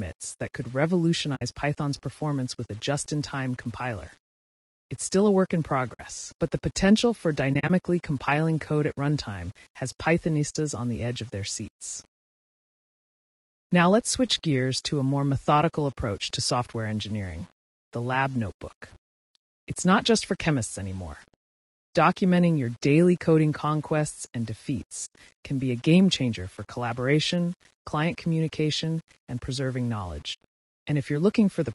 commits that could revolutionize Python's performance with a just in time compiler. It's still a work in progress, but the potential for dynamically compiling code at runtime has Pythonistas on the edge of their seats. Now let's switch gears to a more methodical approach to software engineering the lab notebook. It's not just for chemists anymore. Documenting your daily coding conquests and defeats can be a game changer for collaboration, client communication, and preserving knowledge. And if you're looking for the